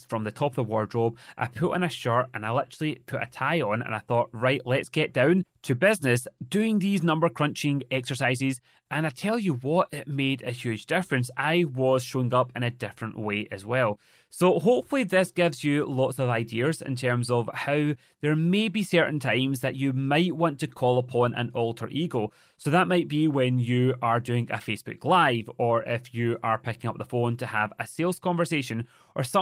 from the top of the wardrobe. I put on a shirt and I literally put a tie on and I thought, right, let's get down to business doing these number crunching exercises. And I tell you what, it made a huge difference. I was showing up in a different way as well. So hopefully this gives you lots of ideas in terms of how there may be certain times that you might want to call upon an alter ego. So that might be when you are doing a Facebook Live or if you are picking up the phone to have a sales conversation or